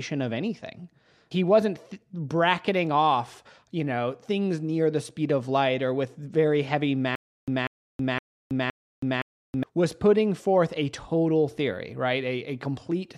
of anything. He wasn't th- bracketing off, you know, things near the speed of light or with very heavy masses, was putting forth a total theory, right? A, a complete